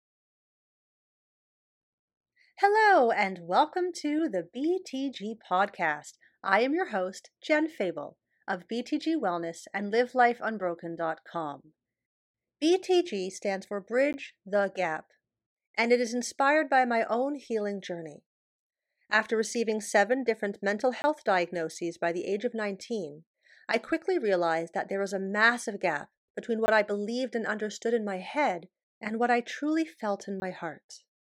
Hello, and welcome to the BTG Podcast. I am your host, Jen Febel of BTG Wellness and LiveLifeUnbroken.com. BTG stands for Bridge the Gap, and it is inspired by my own healing journey. After receiving seven different mental health diagnoses by the age of 19, I quickly realized that there was a massive gap between what I believed and understood in my head and what I truly felt in my heart.